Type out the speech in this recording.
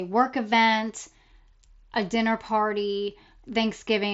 work event, a dinner party, Thanksgiving,